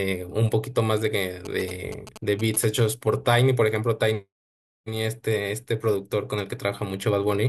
eh, un poquito más de, que- de, de beats hechos por Tiny, por ejemplo, Tiny tenía este, este productor con el que trabaja mucho Bad Bunny.